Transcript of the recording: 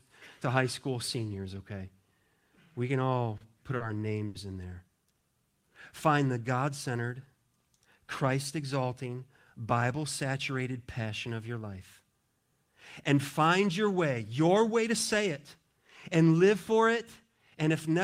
to high school seniors, okay? We can all put our names in there. Find the God centered, Christ exalting, Bible saturated passion of your life. And find your way, your way to say it, and live for it, and if